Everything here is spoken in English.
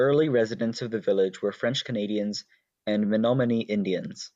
Early residents of the village were French Canadians and Menomonee Indians.